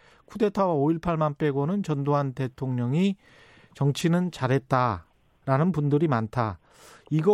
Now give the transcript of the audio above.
쿠데타와 5.18만 빼고는 전두환 대통령이 정치는 잘했다라는 분들이 많다. 이것과